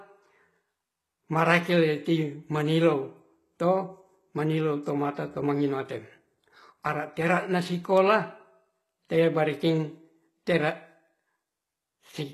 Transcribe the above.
marekel ti manilow to' manilow to mata to mangino arten ara tera nasikolah tebariting tera sikin